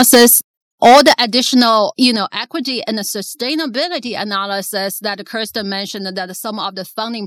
analysis all the additional, you know, equity and the sustainability analysis that Kirsten mentioned that some of the funding